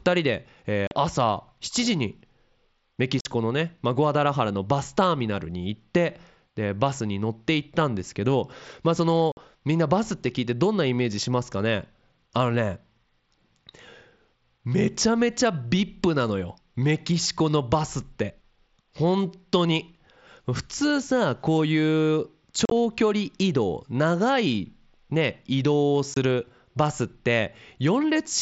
人で、え朝7時にメキシコのね、まあ、グアダラハラのバスターミナルに行ってでバスに乗って行ったんですけど、まあ、そのみんなバスって聞いてどんなイメージしますかねあのねめちゃめちゃ VIP なのよメキシコのバスって本当に。普通さこういう長距離移動長いね移動をするバスって4列シ